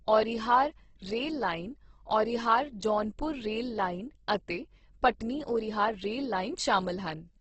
Aunrihar rail line, Aunrihar Jaunpur rail line ਅਤੇ Bhatni Aunrihar rail line ਸ਼ਾਮਲ ਹਨ।